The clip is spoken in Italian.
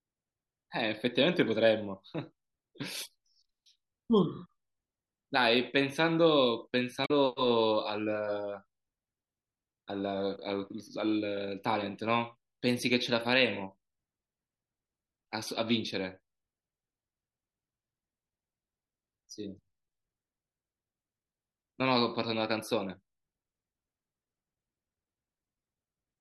Eh, effettivamente potremmo. Uh. Dai, pensando, pensando al, al- al- al talent, no? Pensi che ce la faremo a, s- a vincere? Sì. No, no, sto portando una canzone.